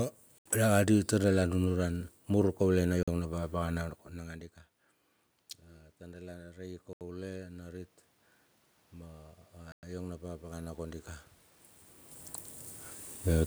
nangandi tar dala nunuran mur kaule na yong na pakapakana nangandika, tar dala rei kaule, narit ma yong na pakapakana kondika.